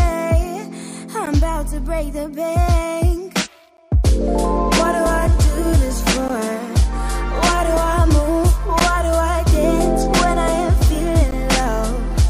way. I'm about to break the bank.